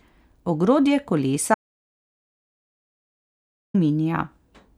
Ogrodje kolesa aluminija.